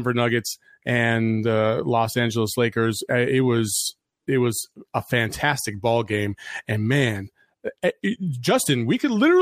Nuggets and uh, Los Angeles Lakers. Uh, it was it was a fantastic ball game, and man Eh, eh, Justin, we could literally